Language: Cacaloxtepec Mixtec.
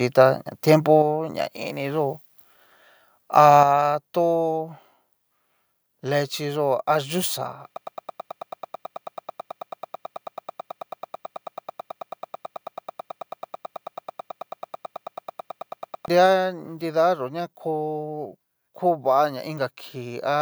vichíta tiempo ña ini yó ha to lechí yó a yuxa chinrea nida yó na kó, ko va ña iin ka kii